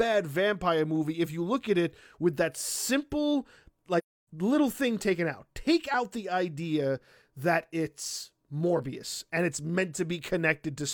bad vampire movie if you look at it with that simple, like, little thing taken out. Take out the idea that it's Morbius and it's meant to be connected to